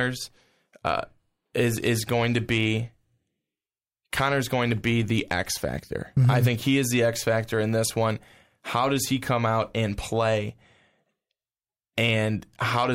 uh, is is going to be Conner's going to be the X factor. Mm-hmm. I think he is the X factor in this one. How does he come out and play? And how does